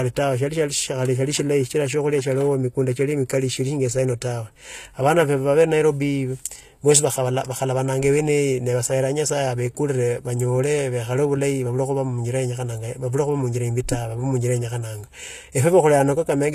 khaleta. Shialo shia khale shiali shilahi shikila mikunda chialiho nande siokhulia tawe. Abana beba bali nairobi mwesi wa bakhala bakhalabananga buene iyo. Basairanga nyasaye abaekure banyori baekhare bulahi balakhe uhuba munjira imbi imbi tawe khandi kakamega